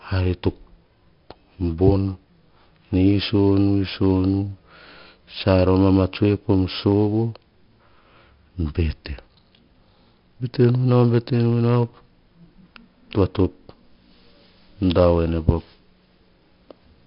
Ari to bon, ne iso nu, iso nu sara mama tsue, kom soo bete, bete nu nau, tua to dau ene.